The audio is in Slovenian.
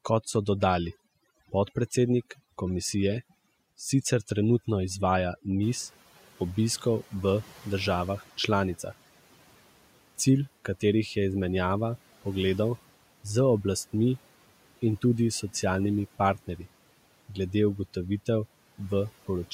Kot so dodali, podpredsednik komisije sicer trenutno izvaja niz obiskov v državah članicah, cilj katerih je izmenjava pogledov z oblastmi in tudi socialnimi partnerji glede ugotovitev v